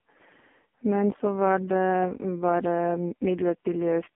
Men så var det bare m midlertidige